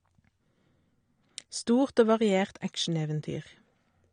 Stort og variert action-eventyr.